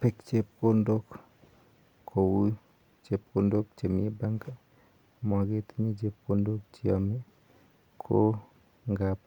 chepkondok kou chepkondok chemi bank moketinye chepkondo cheome ko ingao